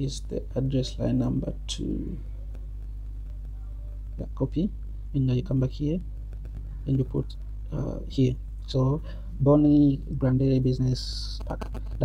is the address line number two yeah copy and uh, you come back here and you put uh, here so Bonnie Grande business pack